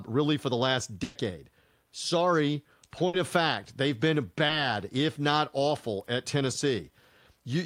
really, for the last decade. Sorry, point of fact, they've been bad, if not awful, at Tennessee. You,